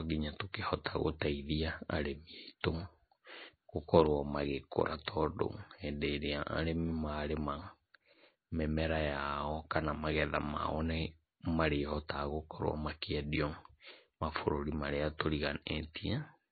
tũkĩhota nginya gũteithia arĩmi aitũ gukorwo magĩkũra. Nĩtondũ rĩrĩa arĩmi marĩma mĩmera yao kana magetha mao nĩmarĩhotaga gũkorwo makĩhota gũkĩendio mabũrũri marĩa tũriganĩtie,